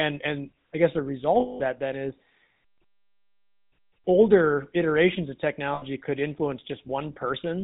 And and I guess the result that then is older iterations of technology could influence just one person